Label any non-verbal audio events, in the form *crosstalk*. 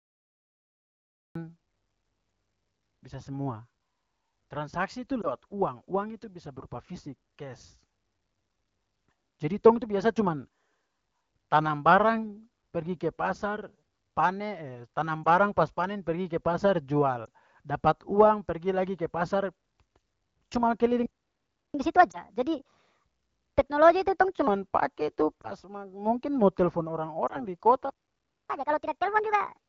makan, bisa semua. Transaksi tu lewat uang, uang itu bisa berupa fisik, cash. Jadi tong itu biasa cuman tanam barang, pergi ke pasar, panen, *hesitation* tanam barang pas panen pergi ke pasar, jual. Dapat uang pergi lagi ke pasar, cuma keliling di situ aja. Jadi teknologi tu tong cuman pakai itu pas *unintelligible* mungkin mo telfon orang-orang di kota aja. Kalau tidak telfon juga